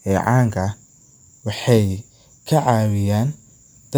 ee canka ah waxeey ka cawiyaan